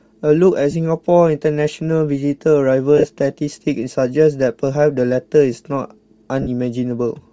a look at Singapore's international visitor arrival statistics suggest that perhaps the latter is not unimaginable